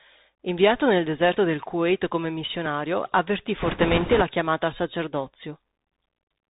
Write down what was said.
Inviato nel deserto del Kuwait come missionario, avvertì fortemente la chiamata al sacerdozio.